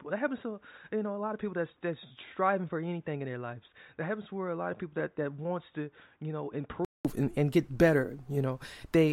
that happens to you know a lot of people that's that's striving for anything in their lives that happens for a lot of people that that wants to you know improve and, and get better you know they